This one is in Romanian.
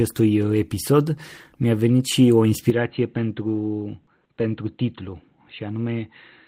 acestui uh, episod, mi-a venit și o inspirație pentru, pentru titlu, și anume